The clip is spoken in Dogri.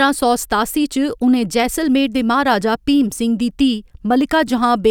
सौ सतासी च, उ'नें जैसलमेर दे म्हाराजा भीम सिंह दी धीऽ मलिका जहां